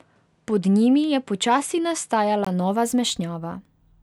Pod njimi je počasi nastajala nova zmešnjava.